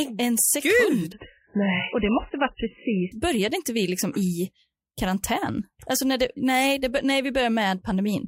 en sekund. Nej. Och det måste varit precis, började inte vi liksom i karantän? Alltså när det, nej, det, nej, vi började med pandemin.